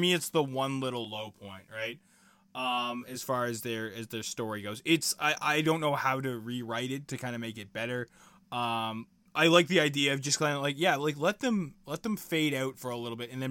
me it's the one little low point right um as far as their as their story goes it's i i don't know how to rewrite it to kind of make it better um i like the idea of just kind of like yeah like let them let them fade out for a little bit and then